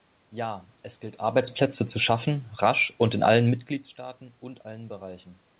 Ja, es gilt Arbeitsplätze zu schaffen, rasch und in allen Mitgliedstaaten und allen Bereichen.